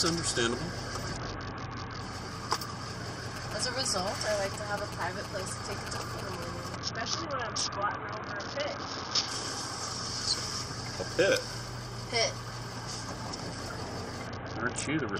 understandable. As a result, I like to have a private place to take a dump in the morning, especially when I'm squatting over a pit. A pit? Pit aren't you the